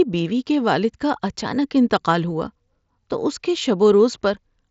بیوی کے والد کا اچانک انتقال ہوا تو اس کے شب و روز پر